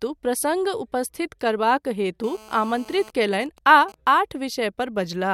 प्रसङ्ग उपस्थित करबाक हेतु आमन्त्रित कयलनि आ आठ विषय पर बजलाह।